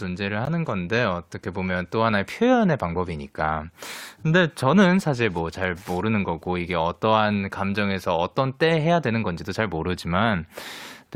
존재를 하는 건데 어떻게 보면 또 하나의 표현의 방법이니까. 근데 저는 사실 뭐 잘 모르는 거고 이게 어떠한 감정에서 어떤 때 해야 되는 건지도 잘 모르지만 또